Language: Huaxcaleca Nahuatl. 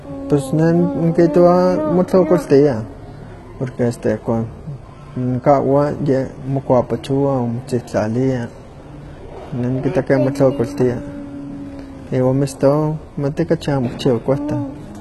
Pus ne nikihtowa motliokoltiah, porque este cuando kahka yeh mokuapachowa o motzihtlalia, ne nikita ke motliokoltia. Iwa miston mati kachi amo kichiwa cuenta,